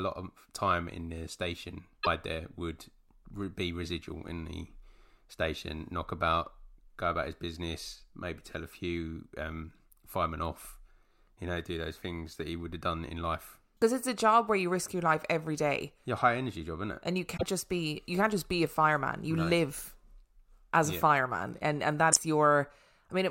lot of time in the station died there would be residual in the station, knock about, go about his business, maybe tell a few um, firemen off, you know, do those things that he would have done in life. Because it's a job where you risk your life every day. Your high energy job, isn't it? And you can't just be you can't just be a fireman. You no. live as a fireman, and and that is your. I mean, it